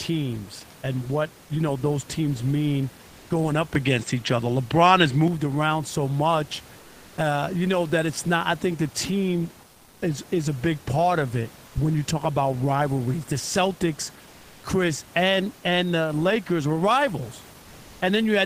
teams and what you know those teams mean going up against each other. LeBron has moved around so much, uh, you know that it's not. I think the team is is a big part of it when you talk about rivalries. The Celtics, Chris, and and the uh, Lakers were rivals. And then you had